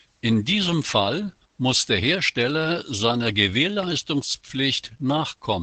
In diesem Fall muss der Hersteller seiner Gewährleistungspflicht nachkommen.